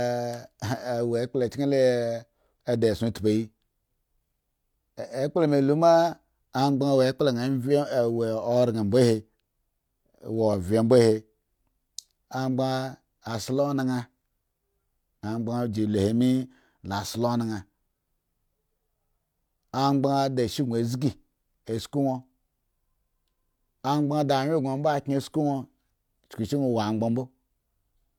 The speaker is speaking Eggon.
a wo epla chen le da son tpuyi ekpla melo ma angban wo ekpla an a wo oran ombo he wo ovye mbo he angban a sle ohan jilohe me dou sle ohan angban de ashe gum azge asku won angban de annye gon mbo a kyen sku won chukushi won wo agban mbo